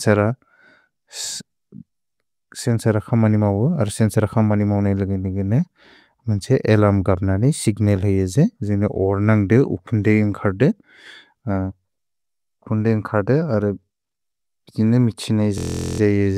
sensor sensor खमनि मौअ अर् सेन्सोर खमनि मौन इलग इलग ने मन्से एलम् गब न ने सिग्नेल इएजे जेरे ओर्नन्ग् दे उकुन्देइ इन्कर्द उकुन्देइ इन्कर्द अर् बिदिन मिति न इएजे इएजे